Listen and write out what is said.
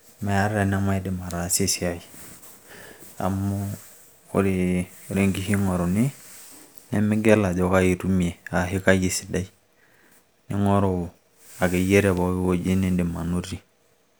meeta enemaidim ataasie esiai amu ore inkishu ing'oruni nemigel ajo kaji itumie ashu kaji esidai ning'oru akeyie te pooki wueji nindim anotie.